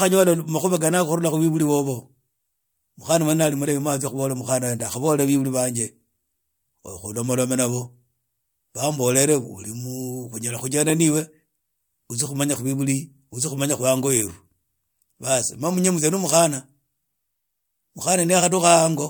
Wakhanyola makhuba khene yakho khurula khu biburi bobo khu obole mukhana uyo nda khabola biburi bange molomi nabo bambole khunyala khujenda na ibe utsi khumanyakhu biburi utsi khumanyakhu hango heru baas ma munye mutsia nu mukhana mukhana ni ya khadukha hango